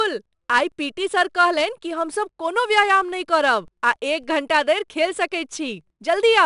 आइ PT. Sir कहलनि कि हमसभ कोनो व्यायाम नहि करब आ एक घण्टा धरि खेल सकैत छी! जल्दी